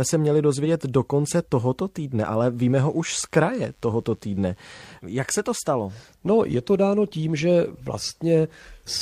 se měli dozvědět do konce tohoto týdne, ale víme ho už z kraje tohoto týdne. Jak se to stalo? No, je to dáno tím, že vlastně